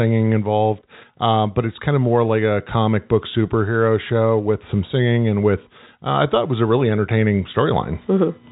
singing involved, uh, but it's kind of more like a comic book superhero show with some singing and with uh, I thought it was a really entertaining storyline. Mm-hmm.